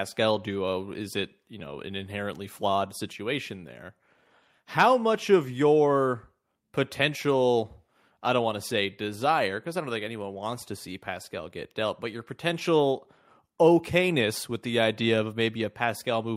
Pascal duo is it, you know, an inherently flawed situation there. How much of your potential I don't want to say desire because I don't think anyone wants to see Pascal get dealt, but your potential okayness with the idea of maybe a Pascal move